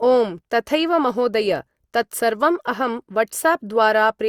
ओं तथैव महोदय तत्सर्वं अहं वट्साप् द्वारा